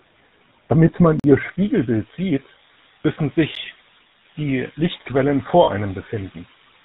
Damit man ihr Spiegelbild sieht, müssen sich die Lichtquellen vor einem befinden.